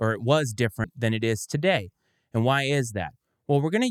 or it was different than it is today. And why is that? Well, we're going to